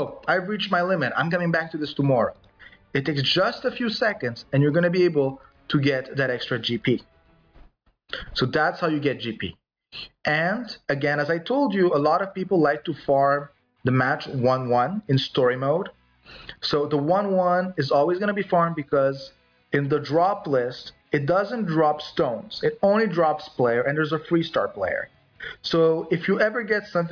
oh, I've reached my limit. I'm coming back to this tomorrow. It takes just a few seconds and you're going to be able to get that extra GP. So that's how you get GP. And again, as I told you, a lot of people like to farm the match 1-1 in story mode. So the 1-1 is always going to be farmed because in the drop list, it doesn't drop stones. It only drops player, and there's a free star player. So if you ever get something